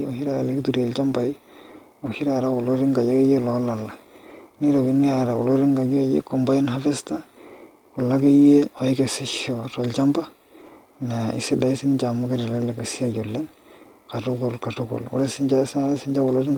oshi taata likiturie ilchambai oshi taata kulo tingaai loolala nitokini aata kulo tingai akeyie combined harvester kulo akeyie ookesisho tolchamba naa sidai siinche amu kitelelek esiai oleng' katukul katul ore siinche kulo tingaai